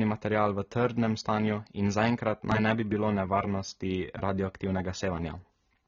material v trdnem stanju in zaenkrat naj ne bi bilo nevarnosti radioaktivnega sevanja.